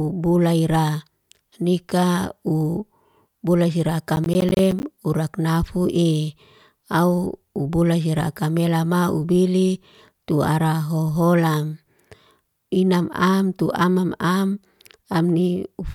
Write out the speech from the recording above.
bulaira nika'u, bulai siraka melem, urak nafu'i. Au ubulai hiraka melamau, bili tu ara hoholam. Inam am tu amam am, amni